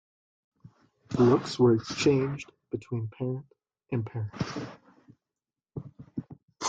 Looks were exchanged between parent and parent.